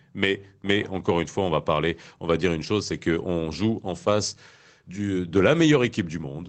mais, mais encore une fois, on va parler, on va dire une chose, c'est qu'on joue en face de la meilleure équipe du monde,